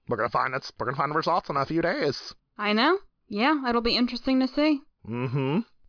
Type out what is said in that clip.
We're gonna find it's we're gonna find the results in a few days. I know. Yeah, it'll be interesting to see. Mm-hmm. And